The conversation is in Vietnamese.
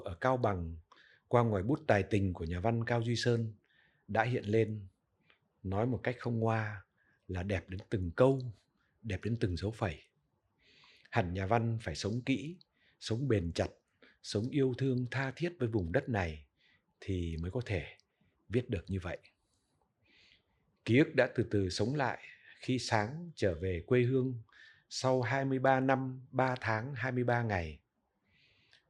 ở Cao Bằng – qua ngoài bút tài tình của nhà văn Cao Duy Sơn đã hiện lên nói một cách không ngoa là đẹp đến từng câu, đẹp đến từng dấu phẩy. Hẳn nhà văn phải sống kỹ, sống bền chặt, sống yêu thương tha thiết với vùng đất này thì mới có thể viết được như vậy. Ký ức đã từ từ sống lại khi sáng trở về quê hương sau 23 năm 3 tháng 23 ngày